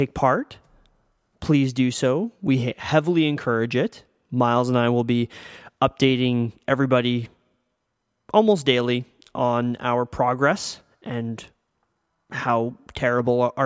take part, please do so. We heavily encourage it. Myles and I will be updating everybody almost daily on our progress and how terrible